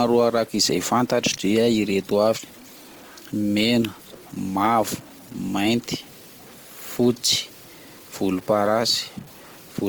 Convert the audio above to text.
araka izay fantatro dia ireto avy: mena, mavo, mainty, fotsy, volom-parasy,